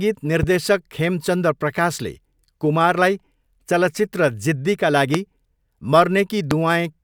सङ्गीत निर्देशक खेमचन्द प्रकाशले कुमारलाई चलचित्र जिद्दीका लागि 'मरने की दुआएँ